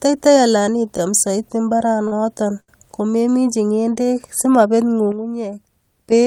Matiteitei alan item soiti mbaranotet komeminji ng'endek simobet ng'ung'unyek bek